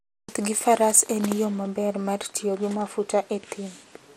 Wuoth gi Faras en yo maber mar tiyo gi mafuta e thim.